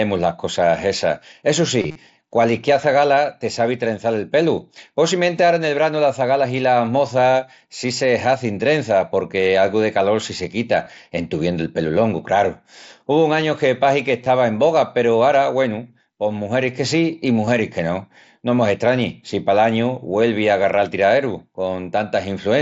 las cosas essas. Essu sí, qualisquiá zagala te sabi trençal el pelu. Possimenti ara nel branu las zagalas i las moças sí se hazin trenças porque algu de calol sí se quita, en tuviendu el pelu longu, craru. Uvun añus que pahi qu'estava en boga peru ara, güenu, pos mugeris que sí i mugeris que no. No mos estrañi si pal añu güelvi a agarral tiraeru, con tantas influencers